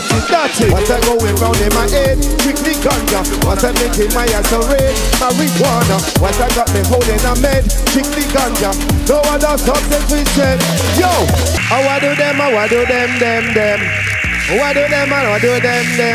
dirty, dirty. What I going round in my head? Quickly ganja. What I making my ass so red? Marijuana. What I got me holding a med? Quickly ganja. No other substance we said. Yo, how I do them? How I do them? Them them. What do them man? What do them, them,